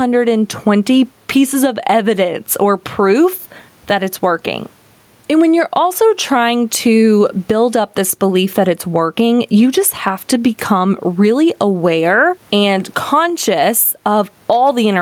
520 pieces of evidence or proof that it's working. And when you're also trying to build up this belief that it's working, you just have to become really aware and conscious of all the